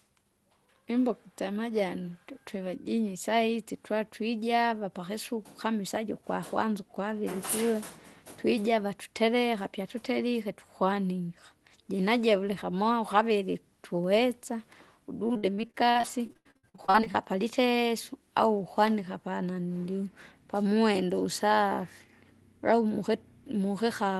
imboko itsyamajani tu- tuive jinyise saitsi twatwijava pakisuku kama isaji kwakwanza ukwavili syoni twijava tutereka pyatuterike tukwanika. Jinajevule kamovo kavili tuwetsa, udude vikasi, ukwanika palitesu au ukwanika pananinili pamwende usaafi, au muhi- mukihapu